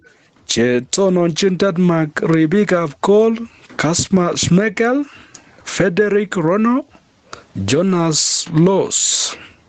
Che tononchin Denmark ribiik ab gool: Kasper Schmechel , Fredererik Ronnow , Jonas Loss .